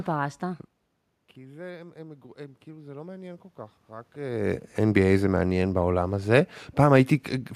פרשת? כי זה, הם, הם, הם, הם כאילו, זה לא מעניין כל כך, רק uh, אה, NBA זה מעניין בעולם הזה. פעם הייתי, אה,